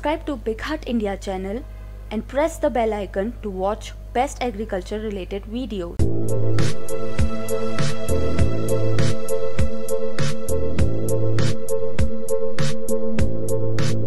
Subscribe to BigHaat India channel and press the bell icon to watch best agriculture related videos.